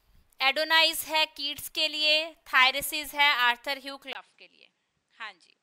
एडोनाइज है कीड्स के लिए थायरसिस है आर्थर ह्यू क्लफ के लिए हाँ जी